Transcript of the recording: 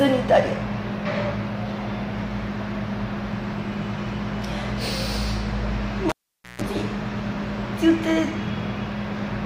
sanitario. si, si ustedes...